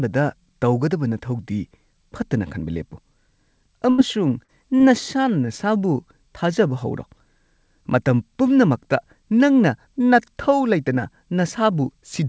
ꯇꯧꯒꯗꯕ ꯅꯊꯧꯗꯤ ꯐꯠꯇꯅ ꯈꯟꯕ ꯂꯦꯞꯄꯨ ꯑꯃꯁꯨꯡ ꯅꯁꯥꯅ ꯅꯁꯥꯕꯨ ꯊꯥꯖꯕ ꯍꯧꯔꯣ ꯫ ꯃꯇꯝ ꯄꯨꯝꯅꯃꯛꯇ ꯅꯪꯅ ꯅꯊꯧ ꯂꯩꯇꯅ ꯅꯁꯥꯕꯨ